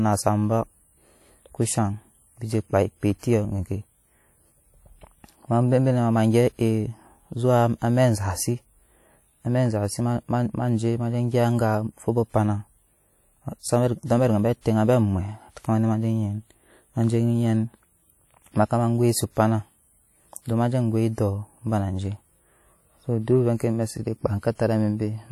naa zam ba ku shaŋ bi je kpaa etiɔ gekec kuma bebe nɛ ma gyɛp e zuwa amɛk ezasi amɛk ezazi je aguɛp anga ma fuba opanai saba regeya bɛɛ teŋa bɛɛ mwe maje yen makaba goiset opana don maje goi edɔɔ ma baa na je so duk egya ma se koaa ekatari voi cvei nɛɛ